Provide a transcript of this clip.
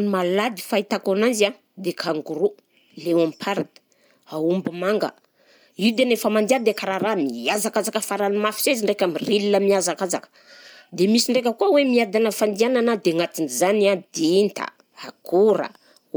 malady fahitako anazy a, de kangorou, leomparda, aomby manga, io de nefa mandià dia karaha raha mihazakazaka farany mafy se izy ndraika mirila mihazakazaka; de misy ndraika koa hoe miadana fandianana dia agnatin'izany a: dinta, akora,